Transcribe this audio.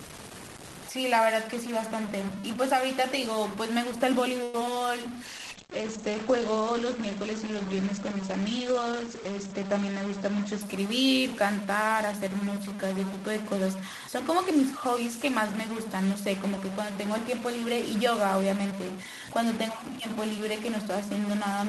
Sí, la verdad que sí, bastante. Y pues ahorita te digo, pues me gusta el voleibol, Este, juego los miércoles y los viernes con mis amigos. Este, también me gusta mucho escribir, cantar, hacer música, ese tipo de cosas. Son como que mis hobbies que más me gustan, no sé, como que cuando tengo el tiempo libre y yoga, obviamente. Cuando tengo el tiempo libre que no estoy haciendo nada,